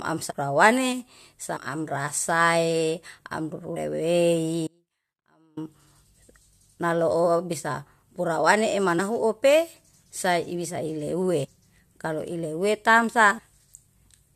amsaapurawane sam amlasae amrurulewe, amrurulewei amnaloo bisa purawane emanahu upe saiwe saile uwe. Kalo ileuwe tamsa